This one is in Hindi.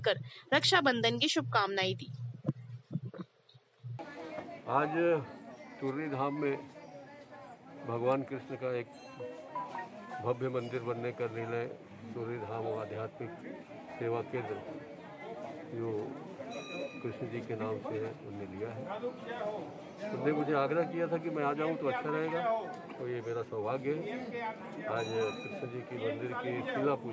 रक्षाबंधन की शुभकामनाएं दी आज तुरनी धाम में भगवान कृष्ण का एक भव्य मंदिर बनने का निर्णय सूर्य धाम और आध्यात्मिक सेवा केंद्र जो कृष्ण जी के नाम से है उनने लिया है उनने मुझे आग्रह किया था कि मैं आ जाऊं तो अच्छा रहेगा तो ये मेरा सौभाग्य है आज कृष्ण जी की मंदिर की शिला